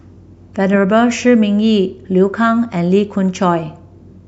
Venerable Shi Ming Yi Liu Kang and Lee Khoon Choy